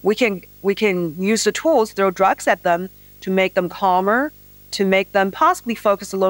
We can we can use the tools, throw drugs at them to make them calmer, to make them possibly focus a little